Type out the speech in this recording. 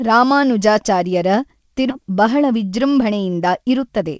ರಾಮಾನುಜಾಚಾರ್ಯರ ಬಹಳ ವಿಜೃಂಭಣೆಯಿಂದ ಇರುತ್ತದೆ.